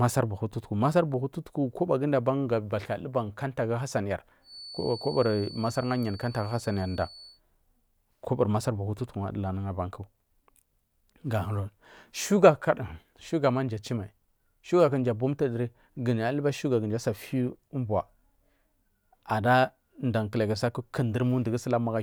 masar buhu tutaku koboguda aban bathuka dulba kanta gu hassan yar kobari masar ga yani kanta gu hassanyar dan buhu tutuku jan adul anufu aban ga sugar sugar ma mji achu mai naya abumtu duri fiya umboa dan kilakisa kundurumu dugusu lan magu